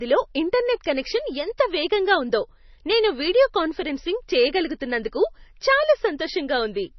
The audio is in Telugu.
గదిలో ఇంటర్నెట్ కనెక్షన్ ఎంత వేగంగా ఉందొ! నేను వీడియో కాన్ఫరెన్సింగ్ చేయగలుగుతున్నందుకు చాలా సంతోషంగా ఉంది.